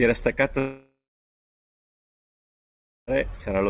era staccata lunare, si era